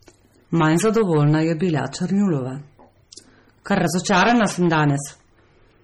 Manj zadovoljna je bila Černjulova: "Kar razočarana sem danes.